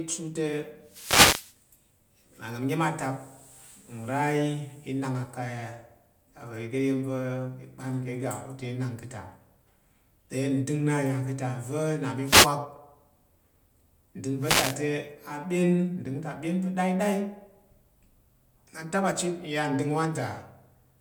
chu te mma nya̱n atak nra ayi i nang akaya, oga iya̱n va̱ t kpan ki i ga ko te i nang ka̱ ta. Ndəng na ya ka̱ ta va̱ na mi kwak. Ndəng va̱ ta a’ ɓyen, ndəng ta ɓyen pa̱ ɗaiɗai n n’a n taba chit n ya ndəng wa ta